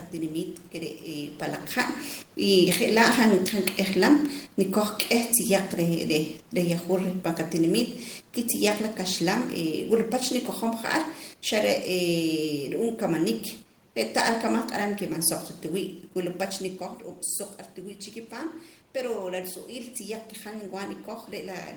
qatinimiit ke re' pa'laq ha' y je' laa' han k'eejlam nikoj k'ieh tziyaq reh reh yahwur reh pan qatinimiit kitziyaaq la kaxlam wula pach nikojom ja'ar xare' ru'uum kamanik pero tah ar kamaj nq'aram man suq ta tiwii' wula pach nikoj ru'uum suq ar tiwii' chi ki paam pero la rutz'i'iil tziyaq ke han niwaa nikoj re' la